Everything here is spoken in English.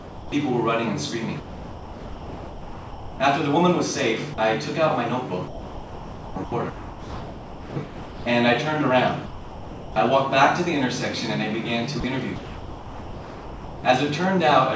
People were running and screaming. After the woman was safe, I took out my notebook. I'm a reporter, so. And I turned around. I walked back to the intersection and I began to interview people. As it turned out,